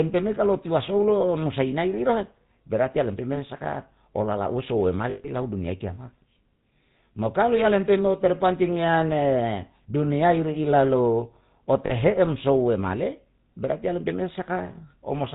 pe me kalu tiwa sou lo nusa inai riri berarti yalem pe me saka olala uwe sou waemale lau duniyae ye kiamat. Mo kalu yalem pe mau terpancing denge duniyai ri'i lalu ote ehem sou waemale, berarti yalem pemete saka um